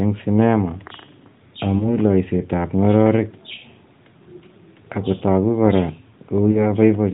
eng cinema amun loisetab ngororik ako toku kora kole boiboi